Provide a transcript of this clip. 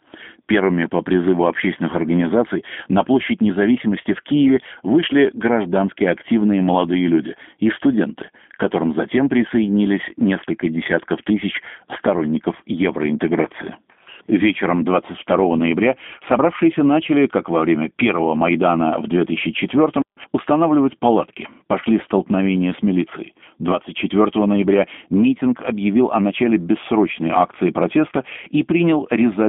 Первыми по призыву общественных организаций на площадь независимости в Киеве вышли гражданские активные молодые люди и студенты, к которым затем присоединились несколько десятков тысяч сторонников евроинтеграции. Вечером 22 ноября собравшиеся начали, как во время первого Майдана в 2004 Устанавливать палатки. Пошли столкновения с милицией. 24 ноября митинг объявил о начале бессрочной акции протеста и принял